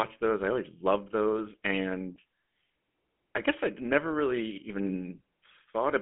watched those. I always loved those, and I guess I never really even thought